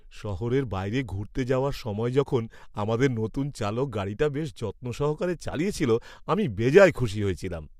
শহরের বাইরে ঘুরতে যাওয়ার সময় যখন আমাদের নতুন চালক গাড়িটা বেশ যত্ন সহকারে চালিয়েছিল আমি বেজায় খুশি হয়েছিলাম।